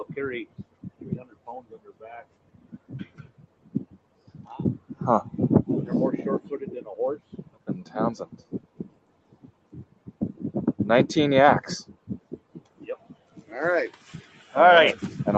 carry 300 pounds on their back. Huh. They're more short-footed than a horse. Up in Townsend. 19 yaks. All right. All right. And